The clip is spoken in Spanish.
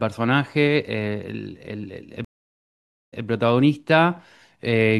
personaje, eh, el, el- el- el protagonista, eh,